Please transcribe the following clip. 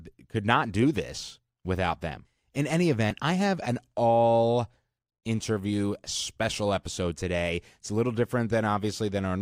could not do this without them. In any event, I have an all interview special episode today. It's a little different than obviously than our